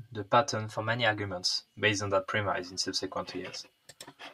the pattern for many arguments based on that premise in subsequent years.